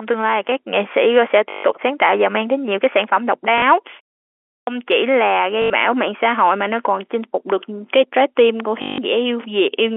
tương lai các nghệ sĩ sẽ tiếp tục sáng tạo và mang đến nhiều cái sản phẩm độc đáo. Không chỉ là gây bão mạng xã hội mà nó còn chinh phục được cái trái tim của khán giả yêu Việt, yêu